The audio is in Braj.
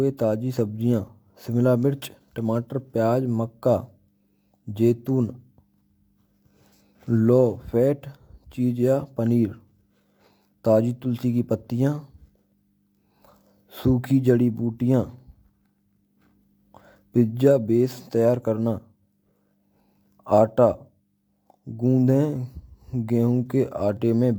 taaji sabjiya. Shimla mirch, pyaaj, makka, jaitun. Low fat cheese ya paneer, taaji tulsi ki pattiya, sukhi jadi butiya. Pijja base tyar krna aata gunde, gehu ke aate mai